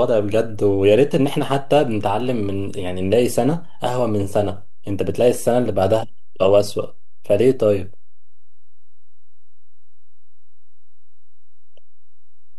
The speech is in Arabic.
الوضع بجد ويا ريت ان احنا حتى بنتعلم من يعني نلاقي سنة اهون من سنة انت بتلاقي السنة اللي بعدها او اسوأ فليه طيب